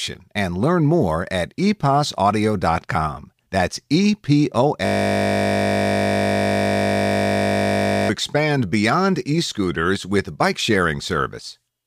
and learn more at eposaudio.com. That's E P O expand beyond e scooters with bike sharing service.